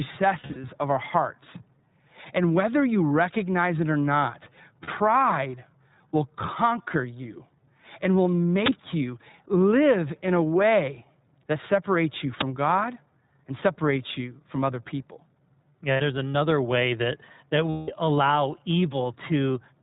recesses of our hearts. And whether you recognize it or not, pride will conquer you and will make you live in a way that separates you from God and separates you from other people. Yeah, there's another way that, that allow evil to